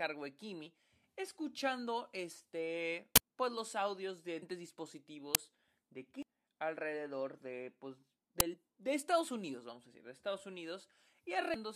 cargo de Kimi, escuchando este, pues los audios de diferentes dispositivos de alrededor de, pues, de Estados Unidos, vamos a decir, de Estados Unidos, y arreglando